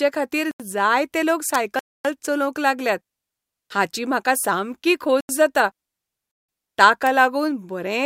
उरचेखातीर जायते लोक सायकल चलोवंक लागल्यात हाची म्हाका सामकी खोस जाता. ताका लागून बरें